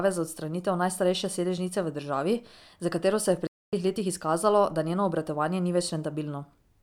za odstranitev najstarejše sedežnice v državi, za katero se je v preteklih letih izkazalo, da njeno obratovanje ni več rentabilno.